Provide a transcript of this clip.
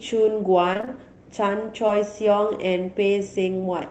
Choon Guan Chan Choy Siong and Phay Seng Whatt